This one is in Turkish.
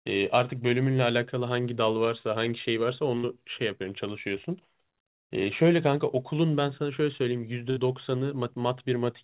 E, artık bölümünle alakalı hangi dal varsa hangi şey varsa onu şey yapıyorsun çalışıyorsun. Ee, şöyle kanka okulun ben sana şöyle söyleyeyim yüzde doksanı mat, mat bir mat